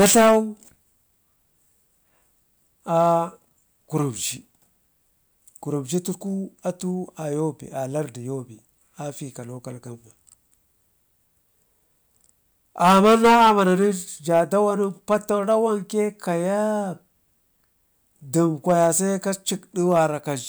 nadla a kurumci kurumci tuku atu a tobe a lardu yobe afika local government, amman na amana nen ja ɗawanen Patau rawanke kayak dim kwaya se kam di wara kancu